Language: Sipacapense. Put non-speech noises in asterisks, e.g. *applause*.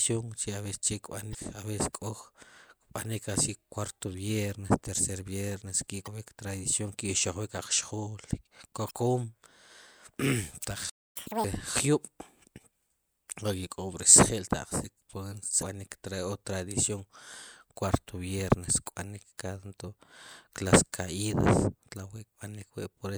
ab'esces che kb'anik *noise* k'o kb'anik kwaarto b'iernes *noise* tercer b'iernes k'olik tradición ki'xojwik ajxjool kok qoom *noise* taq rwi'jyub' wa'ik'o *noise* ri sj'i'l ta ajsik wa'ri san kb'anik, tradición cuarto viernes kb'anik kada tood las kaidas *noise* tla'wi' kb'anik wi' sicha'